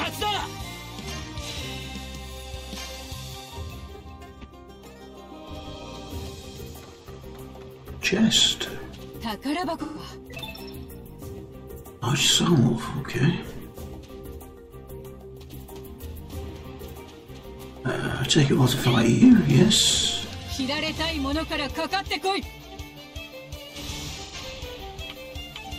ちだ Nice salve, okay. Uh, I take it was to fight you, yes.